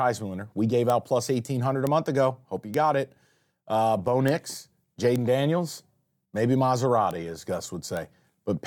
Heisman winner. We gave out plus 1800 a month ago. Hope you got it. Uh, Bo Nix, Jayden Daniels, maybe Maserati, as Gus would say. But